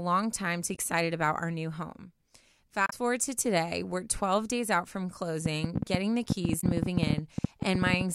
long time to excited about our new home. Fast forward to today, we're 12 days out from closing, getting the keys, and moving in, and my